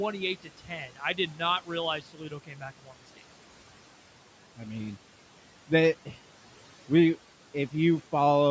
28 to 10. I did not realize Toledo came back and won this game. I mean, that we if you follow